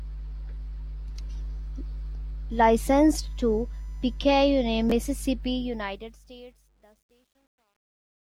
Licensed to Picayune, Mississippi, United States, the station serves the New